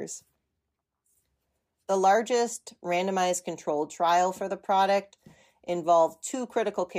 largest randomized controlled trial for the product involved two critical care